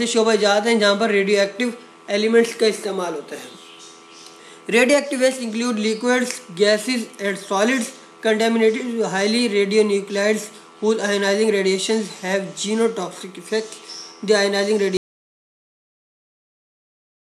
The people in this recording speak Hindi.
शोबा जात हैं जहाँ पर रेडियो एक्टिव एलिमेंट्स का इस्तेमाल होता है radio active waste include liquids gases and solids Contaminated with highly radionuclides whose ionizing radiations have genotoxic effects. The ionizing radiations